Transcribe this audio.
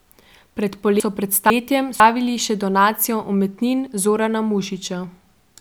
Pred poletjem so predstavili še donacijo umetnin Zorana Mušiča.